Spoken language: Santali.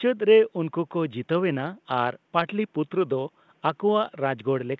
ᱢᱩᱪᱟᱹᱫ ᱨᱮ ᱩᱱᱠᱩ ᱠᱚ ᱡᱤᱛᱟᱹᱣ ᱮᱱᱟ ᱟᱨ ᱯᱟᱴᱞᱤᱯᱩᱛ ᱫᱚ ᱟᱠᱚᱣᱟᱜ ᱨᱟᱡᱜᱟᱲ